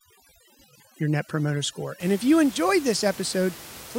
your net promoter score. And if you enjoyed this episode,